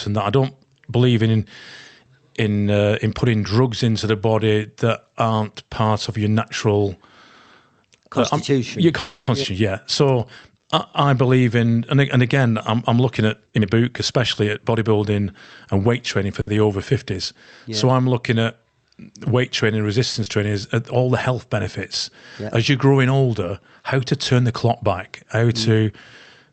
in that, I don't believe in in uh, in putting drugs into the body that aren't part of your natural uh, um, constitution. Uh, your constitution, yeah. yeah. So I, I, believe in, and and again, I'm, I'm looking at in my book, especially at bodybuilding and weight training for the over 50s. Yeah. So I'm looking at weight training, resistance training, is all the health benefits. Yeah. As you're growing older, how to turn the clock back, how mm. to